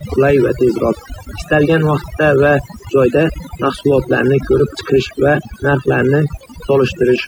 qulay va tezkor. Istalgan vaqtda va joyda mahsulotlarni ko'rib chiqish va narxlarni solishtirish